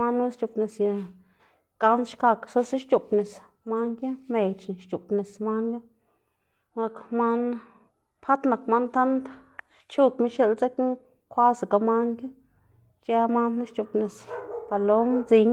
man knu xc̲h̲oꞌbnis ye gans xkakga xnusa xc̲h̲oꞌbnis man ki, mec̲h̲na xc̲h̲oꞌbnis man knu, nak man pat nak man tand chugma xiꞌl dzekna kwasaga man ki, ic̲h̲ë man knu xc̲h̲oꞌbnis, palom, dzingr